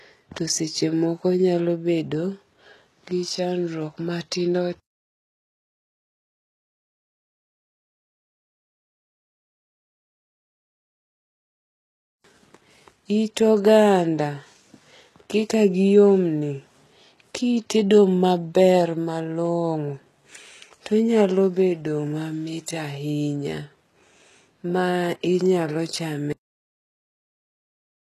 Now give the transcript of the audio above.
to seche moko nyalo bedo gi chandruok matindo It oganda kaka giyom ni kitedo maber malong'o to onyalo bedo mamit ahinya. Ma inyalo chame